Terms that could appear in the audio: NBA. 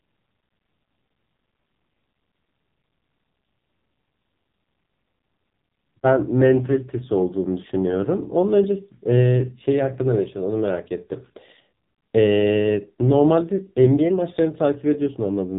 Ben mentalitesi olduğunu düşünüyorum. Onun önce e, şeyi hakkında ne düşünüyorsun? Onu merak ettim. E, normalde NBA maçlarını takip ediyorsun anladığım